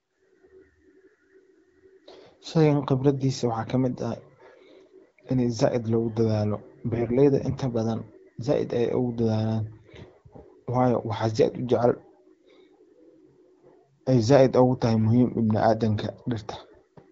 Shaygan qibradiisa waxaa kamid ah ini zaiid loogu dadaalo. Beeraleyda inta badan zaiid ayay ogu dadaalan wayo waxaa zaiid u jecel ay zaiid ogu tahay muhiim ibniadamka dhirta.